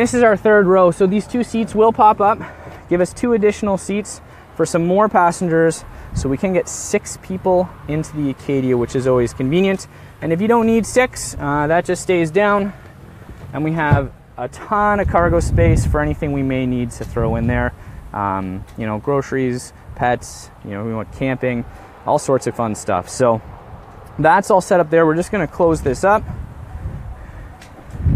this is our third row. So these two seats will pop up, give us two additional seats for some more passengers. So we can get six people into the Acadia, which is always convenient. And if you don't need six, uh, that just stays down. And we have a ton of cargo space for anything we may need to throw in there um, you know, groceries, pets, you know, we went camping, all sorts of fun stuff. So that's all set up there. We're just gonna close this up.